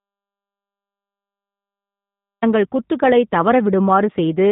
தங்கள் குத்துகளை தவற விடுமாறு செய்து